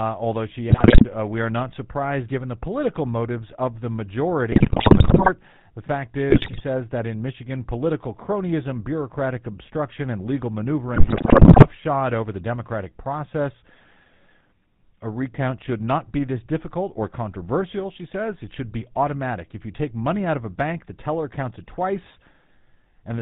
although she added, uh, We are not surprised given the political motives of the majority on the court. The fact is, she says, that in Michigan, political cronyism, bureaucratic obstruction, and legal maneuvering have run roughshod over the democratic process. A recount should not be this difficult or controversial, she says. It should be automatic. If you take money out of a bank, the teller counts it twice, and the